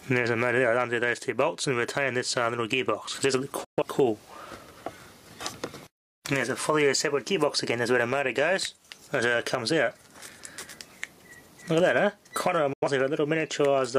And there's a motor there. I'll undo those two bolts and retain this uh, little gearbox. This is quite cool. And there's a fully separate gearbox again. There's where the motor goes as it uh, comes out. Look at that, huh? Connor reminds me of a little miniaturised